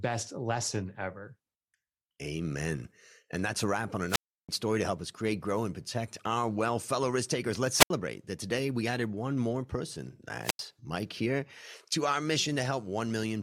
best lesson ever. Amen. And that's a wrap on story to help us create, grow, and protect our well fellow risk takers. Let's celebrate that today we added one more person. That's Mike here to our mission to help 1 million